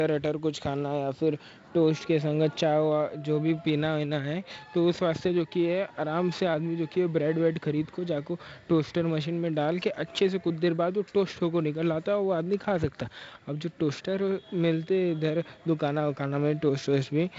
اٹر کچھ کھانا ہے، یا پھر ٹوسٹ کے سنگ چائے جو بھی پینا ہے، تو اس واسطے آرام سے آدمی بریڈ ویڈ خرید کے توسٹر مشین میں ڈال کے، اچھے سے کچھ دیر بعد وہ ٹوسٹ ہو کے نکل آتا، وہ آدمی کھا سکتا۔ اب جو توسٹر ملتے دکانا وکانا میں، توسٹرز بھی